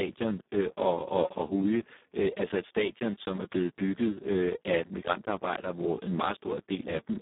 stadion øh, og, og, og huge. Øh, altså et stadion, som er blevet bygget øh, af migrantarbejdere, hvor en meget stor del af dem